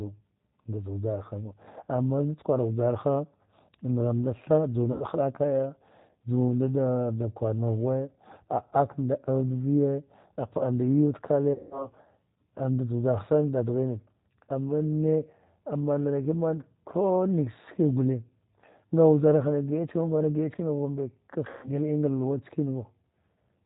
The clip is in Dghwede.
va za wudeci vjarahava, kwara vjaraha, amma zu eha kwara vjaraha, ngha da tha juwa nda khdakaya, juwa nda da kwara ngha hwe, a aka nda bila da diviya, pda nda yuwe da klayaha anda ci vjaraha sine dada ghene ammani a madari ta ku nike ci ski gwal, nga vjaraha na gida nckeneva, gida nickene ghumbke ka ingila inga luwa nchinva